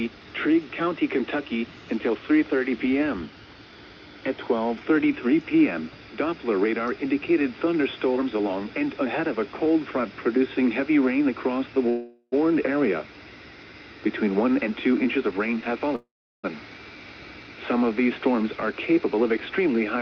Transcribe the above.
Trigg County, Kentucky, until 3.30 p.m. At 12.33 p.m., Doppler radar indicated thunderstorms along and ahead of a cold front producing heavy rain across the warned area. Between 1 and 2 inches of rain have fallen. Some of these storms are capable of extremely high